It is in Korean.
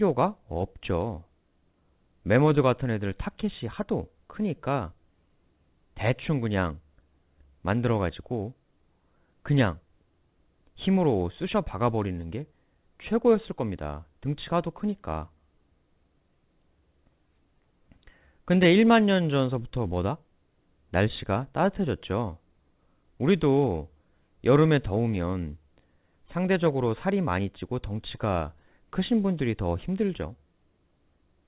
필요가 없죠. 메모드 같은 애들 타켓이 하도 크니까 대충 그냥 만들어가지고 그냥 힘으로 쑤셔 박아버리는 게 최고였을 겁니다. 등치가 도 크니까. 근데 1만 년 전서부터 뭐다? 날씨가 따뜻해졌죠. 우리도 여름에 더우면 상대적으로 살이 많이 찌고 덩치가 크신 분들이 더 힘들죠.